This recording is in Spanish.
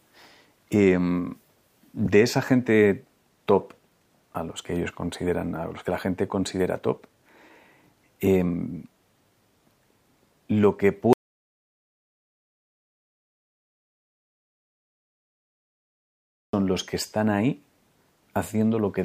Em, de esa gente top a los que ellos consideran, a los que la gente considera top, eh, lo que puedo son los que están ahí haciendo lo que